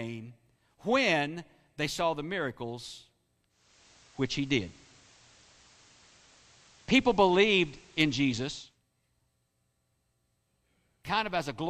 name when they saw the miracles which he did. People believed in Jesus kind of as a